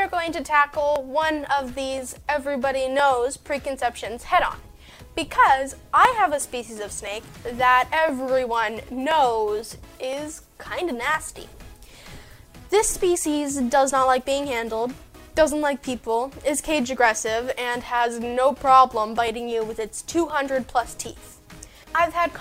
are going to tackle one of these everybody knows preconceptions head on. Because I have a species of snake that everyone knows is kinda nasty. This species does not like being handled, doesn't like people, is cage aggressive, and has no problem biting you with its 200 plus teeth. I've had